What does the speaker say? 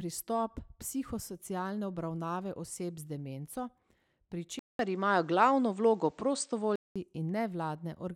pristop psihosocialne obravnave oseb z demenco, pri čemer imajo glavno vlogo prostovoljci in nevladne